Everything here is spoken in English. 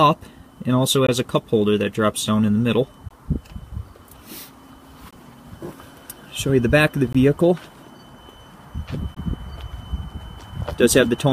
up and also has a cup holder that drops down in the middle. Show you the back of the vehicle. It does have the towing